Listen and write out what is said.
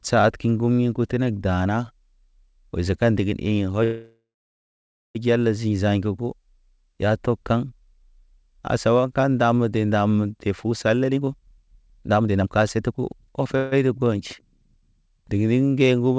sad kiŋ ḭ ngum ḭ ngutenek dana wazakan ndeget ḭ wa jala zḭ zaɲ goko ya tɔ ka̰. A sawaka ndam mede ndam mede, te fu sal le ɗeŋgo, nam nde nam ka seteku, o feyde ŋgetʃ. Digiriŋ ŋge ŋguburaŋ